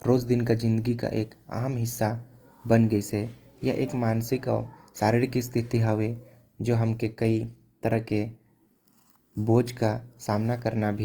जिंदगी के आम हिस्सा बन गयस हवे। ये हमन ल मानसिक अउ शारारिक होथे। तनाव